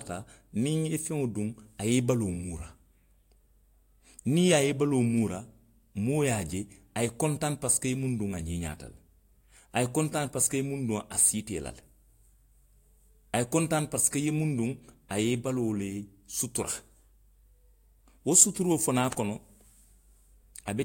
niŋ i ye feŋo duŋ, a ye i baloo muuraa. Niŋ a ye i baloo muuraa, moo ye a je. a ye kontaani parisiko i ye muŋ duŋ a ňiiňaata, a ye kontaani parisiko i ye miŋ duŋ, a siita i la le. A ye kontaani parisiko i ye miŋ duŋ a ye i baloo le sutura. Wo suturoo fana kono. a be